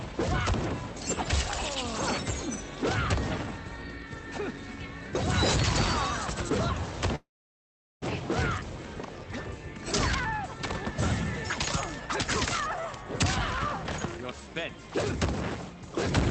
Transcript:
event.